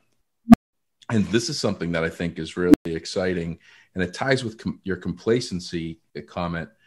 and this is something that I think is really exciting, and it ties with com- your complacency uh, comment.